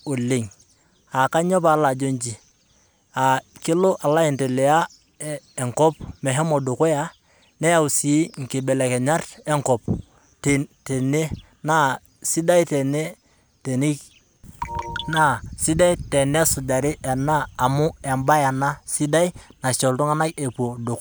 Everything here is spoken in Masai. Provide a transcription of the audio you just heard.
kesapu te nkop natii.